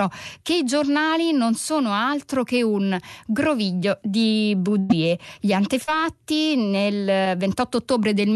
che i giornali non sono altro che un groviglio di bugie. Gli antefatti nel 28 ottobre del